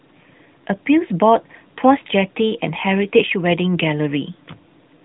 Appeals Board Tuas Jetty and Heritage Wedding Gallery